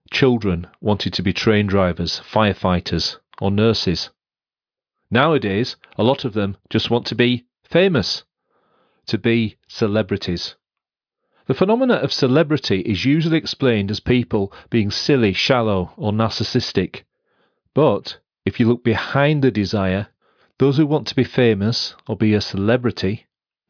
children wanted to be train drivers, firefighters, or nurses. Nowadays, a lot of them just want to be famous, to be celebrities. The phenomena of celebrity is usually explained as people being silly, shallow, or narcissistic. But if you look behind the desire, those who want to be famous or be a celebrity